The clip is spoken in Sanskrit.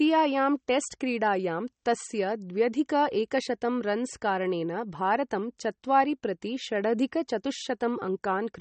तृतीयायां टेस्ट् क्रीडायां, तस्य द्व्यधिक एकशतं रन्स् कारणेन भारतं चत्वारि प्रति षडधिक चतुःशतं अङ्कान्